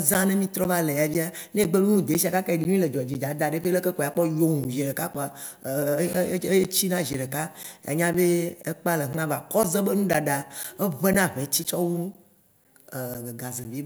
zã mì va le ya via, ne egbe lo desia, kama eloe le dzoadzi ya daɖi ɖeke kpoa akpo yoooŋ ziɖeka kpoa etsina zi ɖeka. Anya be ekpa le fima voa kɔze be ŋɖaɖa, eʋena ʋeti tsɔ wu gazevi